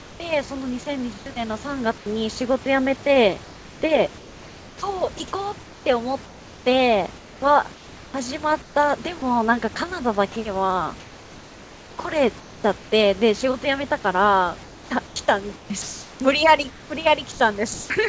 て、その2020年の3月に仕事辞めて、で、そう、行こうって思っては始まった。でもなんかカナダだけは来れちゃって、で、仕事辞めたから来た、来たんです。無理やり、無理やり来たんです。